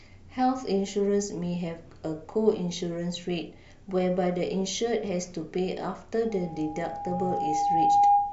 health insurance may have a co insurance rate whereby the insured has to pay after the deductible is reached